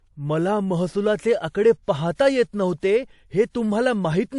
मला महसुलाचे आकडे पाहता येत नव्हते हे तुम्हाला माहीत